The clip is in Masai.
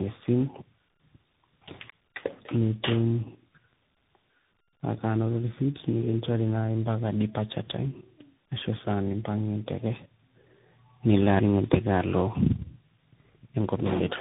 esimu , nitum ake anoto ereceipt nikinchori nai mpaka departure time ashu esaa nipang enteke, nilo ajing enteke alo enkop niloito.